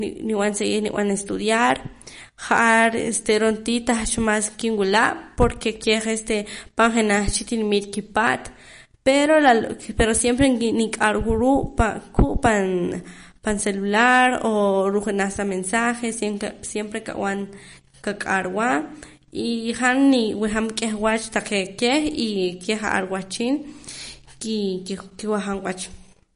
nib'an seguir nib'an estudiar ja'ar este ro'ntii tahcha mas kinwila' porque keh este pan jenaj cha tinimit kipaat pero laloo' pero siempre kinik'arwa ruu' pan kuu' pan pan celular o ruu' junaj sa mensaje siem siempre qab'an kak'arwa y han niwajaam k'eh wach taqee' keh y keh ja'ar wehchin kii kiwajaam wach